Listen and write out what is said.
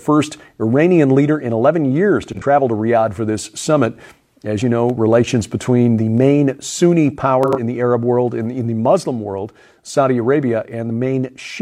first Iranian leader in 11 years to travel to Riyadh for this summit. As you know, relations between the main Sunni power in the Arab world, in the, in the Muslim world, Saudi Arabia, and the main